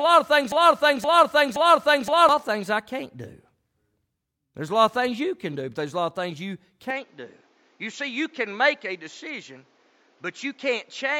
lot of things I can't do. There's a lot of things you can do, but there's a lot of things you can't do. You see, you can make a decision, but you can't